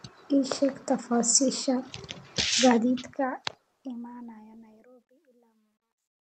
ii sheeg tafaasiisha gaadiidka ka imanaya nairobi ilaa mombasa